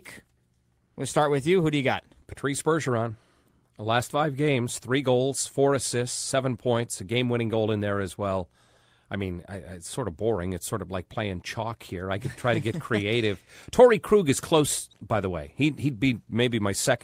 Week. We'll start with you. Who do you got? Patrice Bergeron. The last five games, three goals, four assists, seven points, a game winning goal in there as well. I mean, I, it's sort of boring. It's sort of like playing chalk here. I could try to get creative. Torey Krug is close, by the way. He, would be maybe my second,